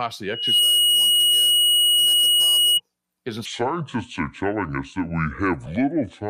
costly exercise once again, and that's a problem because the scientists are telling us that we have little